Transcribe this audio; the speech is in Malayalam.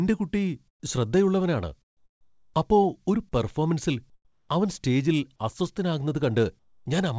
എന്റെ കുട്ടി ശ്രദ്ധയുള്ളവനാണ്, അപ്പോ ഒരു പെർഫാമൻസിൽ അവൻ സ്റ്റേജിൽ അസ്വസ്ഥനാകുന്നത് കണ്ട് ഞാൻ